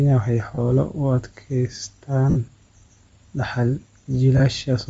waxay xoolaha u adeegsadaan dhaxal jiilasha